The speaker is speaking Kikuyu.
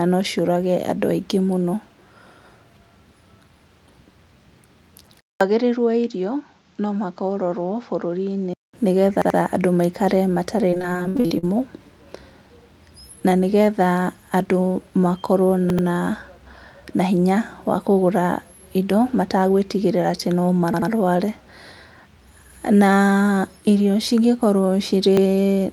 no ciũrage andũ aingĩ mũno. Wagĩrĩru wa irio no mũhaka ũrorwo bũrũri-inĩ, nĩgetha andũ maikare matarĩ na mĩrimũ, na nĩgetha andũ makorwo na hinya wa kũgũra indo mategwĩtigĩra atĩ no marware, na irio cingĩkorwo ciĩna